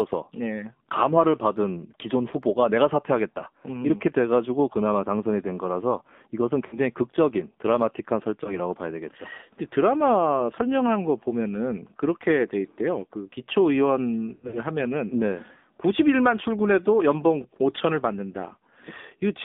해줘서 네. 감화를 받은 기존 후보가 내가 사퇴하겠다 음. 이렇게 돼가지고 그나마 당선이 된 거라서 이것은 굉장히 극적인 드라마틱한 설정이라고 봐야 되겠죠. 근데 드라마 설명한 거 보면은 그렇게 돼 있대요. 그 기초 의원을 하면은 네. 91만 출근해도 연봉 5천을 받는다. 이거